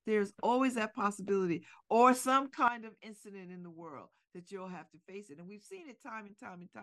There's always that possibility or some kind of incident in the world that you'll have to face it. And we've seen it time and time and time